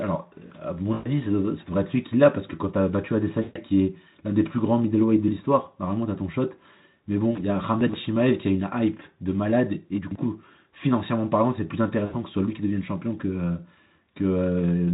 Alors, euh, à mon avis, ça devrait, ça devrait être lui qui l'a, parce que quand t'as battu Adesanya, qui est l'un des plus grands middleweight de l'histoire, normalement, t'as ton shot. Mais bon, il y a Ramzat Chimaev qui a une hype de malade, et du coup, financièrement parlant, c'est plus intéressant que ce soit lui qui devienne champion que, euh, que euh,